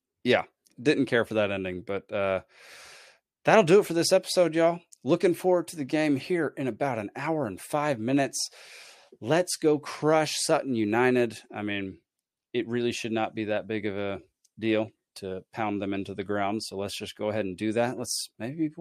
yeah, didn't care for that ending. But uh, that'll do it for this episode, y'all. Looking forward to the game here in about an hour and five minutes. Let's go crush Sutton United. I mean, it really should not be that big of a deal to pound them into the ground. So let's just go ahead and do that. Let's maybe